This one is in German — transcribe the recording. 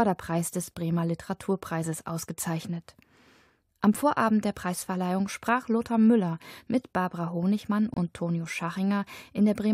Förderpreis des Bremer Literaturpreises ausgezeichnet. Am Vorabend der Preisverleihung sprach Lothar Müller mit Barbara Honigmann und Tonio Schachinger in der Bremer